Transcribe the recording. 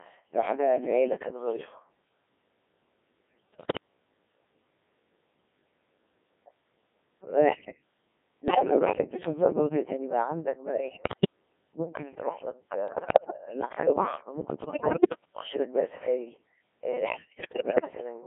لو حاجة للعيلة كده ظريفة رايح لا لو رحت تكتشف بقى ده وضع تاني بقى عندك بقى ايه ممكن تروح لك آه، لحاجة بحر ممكن تروح دهب تخش لك بقى سفاري آه، رحلة يخت بقى مثلا